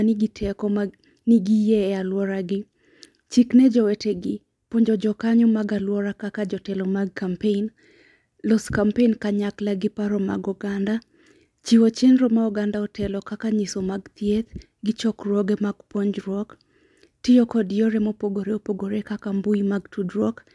nigi teko mag nigi yie e alwora gi. Chik ne jowete gi: puonjo jokanyo mag alwora kaka jotelo mag kampen, los kampen kanyakla gi paro mag oganda. Chiwo chenro ma oganda otelo kaka nyiso mag thieth, gichokruoge mag puonjruok, tiyo kod yore mopogore opogore kaka mbui mag tudruok,